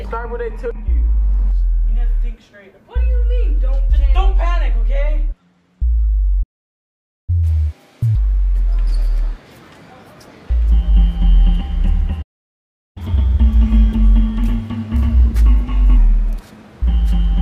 Start with it, too think straight. What do you mean, don't Just panic? don't panic, okay?